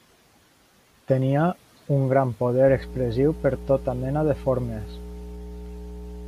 Tenia un gran poder expressiu per tota mena de formes.